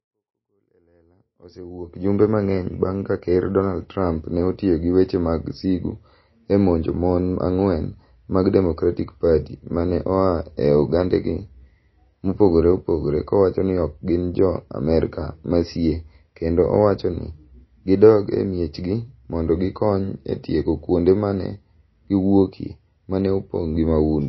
pok ogol e lela osewuok jumbe mang'eny bang' ka Ker Donald Trump ne otiyo gi weche mag sigu e monjo mon ang'wen mag Democratic Party ma ne oa e ogendini mopogore opogore, kowacho ni ok gin Jo-Amerka masie kendo wacho ni "gidog e miechgi mondo gikony e tieko kuonde ma ne giwuokie ma ne opong' gi mahundu.